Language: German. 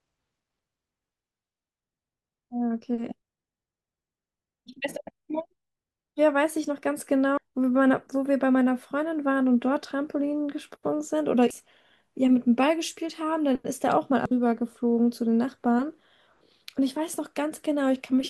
Ja, okay. Ich weiß, Ja, weiß ich noch ganz genau, wo wir bei meiner, wo wir bei meiner Freundin waren und dort Trampolin gesprungen sind oder was ja mit dem Ball gespielt haben, dann ist er auch mal rübergeflogen zu den Nachbarn. Und ich weiß noch ganz genau, ich kann mich